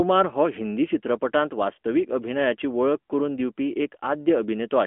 कुमार हो हिंदी चित्रपटांत वास्तवीक अभिनयाची वळख करून दिवपी एक आद्य अभिनेतो